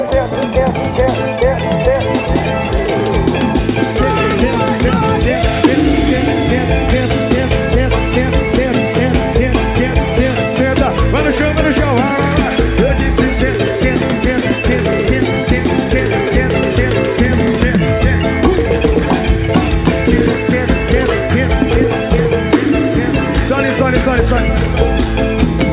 senta, senta, senta sai, sai, sai.